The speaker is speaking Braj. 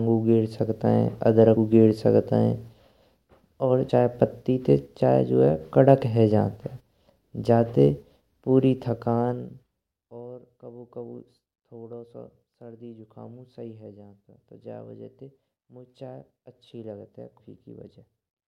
गैअर सकन्तेइन अदरकऊ गैअर सकतेइन और चाहिए पत्ती ते चाहिए जो है कड़क है जयन्थ्ये। जाते पूरी थकान और कबऊ कबऊ थोड़ो सो सर्दी झुखमऊ सही है जान्तुये तो जऊ वजह ते मोये चाय अच्छी लगतेये कॉफ़ी की वजह।